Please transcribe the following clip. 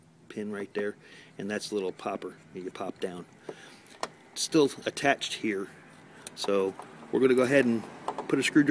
pin right there, and that's a little popper you pop down. It's still attached here, so we're going to go ahead and put a